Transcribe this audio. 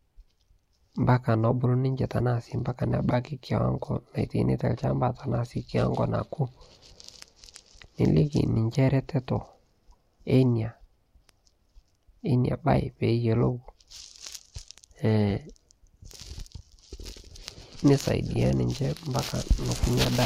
mpakaa nobuluu ninchee tanaa sii mpaka nebakii kiwangoo naitaini te lshampaa tanaa sii kiwango nakuu nilikii ninshee retetoo einia bai peeyolou nesaidia ninshee mpaka nokuu inia